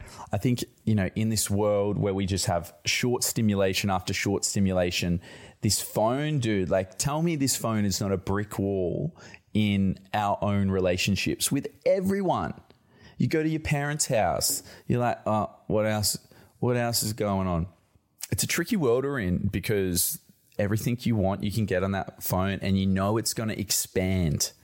I think, you know, in this world where we just have short stimulation after short stimulation, this phone, dude, like, tell me this phone is not a brick wall in our own relationships with everyone. You go to your parents' house, you're like, oh, what else? What else is going on? It's a tricky world we're in because everything you want, you can get on that phone and you know it's going to expand.